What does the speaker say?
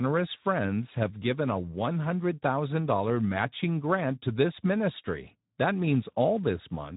generous friends have given a $100,000 matching grant to this ministry. That means all this month,